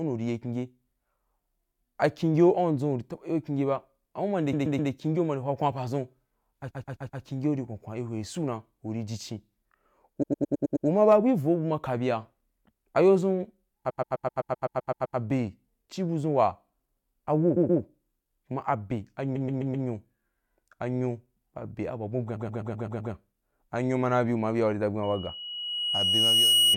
hun uri kyinye akyinyeu an dʒun upi tabayeu kyinye ba ama uma nde kyīn yeu uma nde hwa kwan ba padʒun a kyingyeu ri kwa kwa ri hwe suu nu ma uri ji chin. Uma ba bu ivo bu ma kabia ayodʒum abe uri bud ʒum wa a wo kuma abe nyo anyo ba abe abua bwan bwan anyo mana bi uma bia uri da, bwaun ba aga abe ma bia uri nde